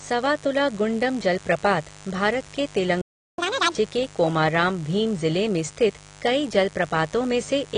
सवातुला गुण्डम जलप्रपात भारत के तेलंगाना राज्य के कोमाराम भीम ज़िले में स्थित कई जलप्रपातों में से